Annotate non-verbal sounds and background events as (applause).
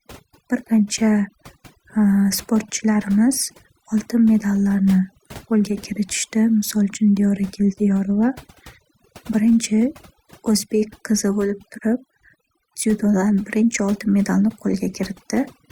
bir qancha (hesitation) sportchilarimiz oltin medallarni qo'lga kiritishdi. Misol uchun, Diyora Keldiyorova birinchi o'zbek qizi bo'lib turib dzyudodan birinchi oltin medalni qo'lga kiritdi.